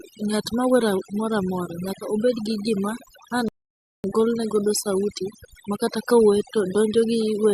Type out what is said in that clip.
ng'at mora mora nyaka obed gi gima an golo ne godo sauti makata kata kawer to donjo gi wer